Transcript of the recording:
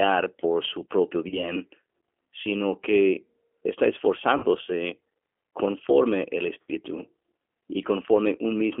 pelear por su propio bien, sino que está esforzándose conforme el Espíritu y conforme un mismo